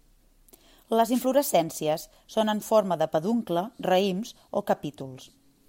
Les inflorescències són en forma de peduncle, raïms o capítols.